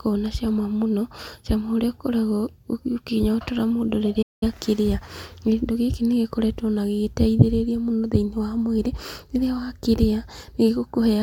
gĩkoragwo na cama mũno, cama ũrĩa ũkoragwo ũkĩnyotora mũndũ rĩrĩa akĩrĩa, kĩndũ gĩkĩ nĩ gĩkoretwo gĩgĩteithĩrĩria mũno thĩinĩ wa mwĩrĩ, rĩrĩa wakĩrĩa nĩ gĩkũheaga